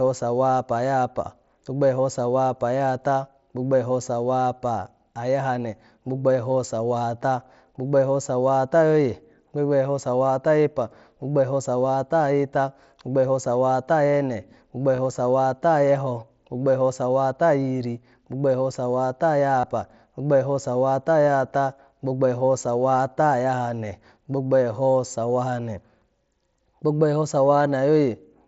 eho sawahapa ayahapa, gbogbo eho sawahapa ayahata, gbogbo eho sawahapa ayahane, gbogbo eho sawahata, gbogbo eho sawahata ayoye, gbogbo eho sawahata ayepa, gbogbo eho sawahata ayeta, gbogbo eho sawahata ayene, gbogbo eho sawahata ayeho, gbogbo eho sawahata ayihiri, gbogbo eho sawahata ayahapa, gbogbo eho sawahata ayahata, gbogbo eho sawahata ayahane, gbogbo eho sawahare, gbogbo eho sawahare ayoye,